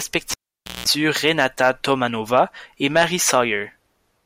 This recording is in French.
respectivement battu Renáta Tomanová et Mary Sawyer.